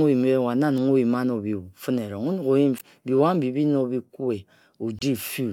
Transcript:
oyima ewa na nong oyima ano biyu fire- erong onog-oyim biyu abhi binog bi kue, oji fu-u